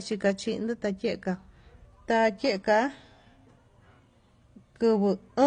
chikachindo tayeka tayeka kuvuu